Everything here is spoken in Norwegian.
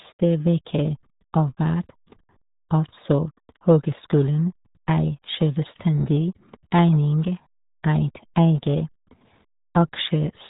neste veke av vert altså høgskulen ei sjølvstendig eining, eit eige